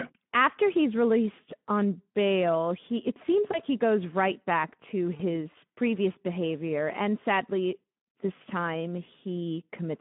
After he's released on bail, he it seems like he goes right back to his previous behavior and sadly this time he commits